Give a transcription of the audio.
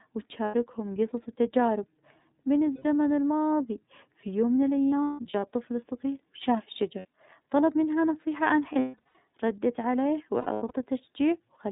وتشاركهم قصص وتجارب من الزمن الماضي. في يوم من الأيام جاء طفل صغير وشاف الشجرة طلب منها نصيحة عن حلم ردت عليه وأعطته تشجيع